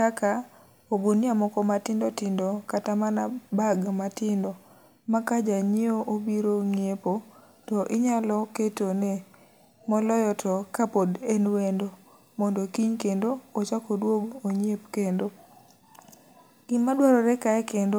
kaka ogunia moko ma tindo tindo kata mana bag ma tindo. Ma ka janyiewo obiro nyiepo, to inyalo ketone moloyo to kapod en wendo, mondo kiny kendo ochak oduog onyiep kendo. Gima dwarore kae kendo